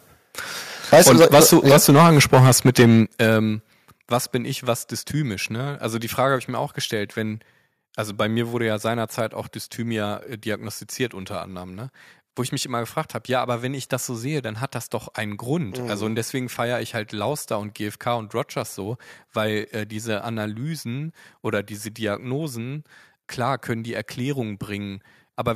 Weißt und du, was du, ja? was du noch angesprochen hast mit dem, ähm, was bin ich, was dystymisch, ne? Also die Frage habe ich mir auch gestellt, wenn also bei mir wurde ja seinerzeit auch Dysthymia äh, diagnostiziert unter anderem, ne? Wo ich mich immer gefragt habe, ja, aber wenn ich das so sehe, dann hat das doch einen Grund. Mhm. Also und deswegen feiere ich halt Lauster und GFK und Rogers so, weil äh, diese Analysen oder diese Diagnosen, klar, können die Erklärung bringen. Aber